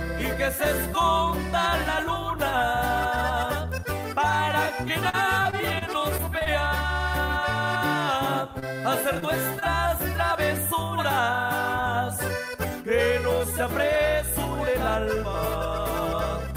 nuestras travesuras, que no se apresure el alma,